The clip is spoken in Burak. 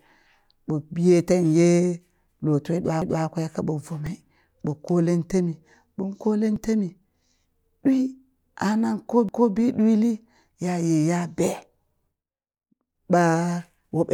ɓo byeten yee lotwi ɗwakwe kaɓo vumi ɓo kolen temi ɓon kolen temi ɗwi a nan kobi ɗwili yaye ya bee ɓaa woɓe